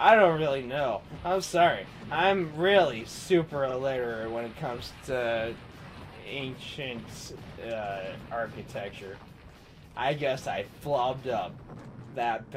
I don't really know. I'm sorry. I'm really super illiterate when it comes to ancient uh, architecture. I guess I flubbed up that